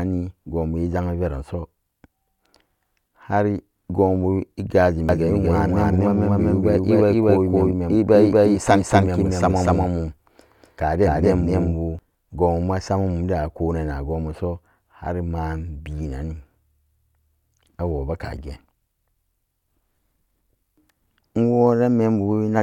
mumanni goon bu i jang veronso har goon bu i gajumi ga i waan menbuga membebuma ikoyi i bai sanki menbu samamun kaden menbu goon bu ma sama mumden a konan na goon bu so har maan binanni awobe kageen i woran memba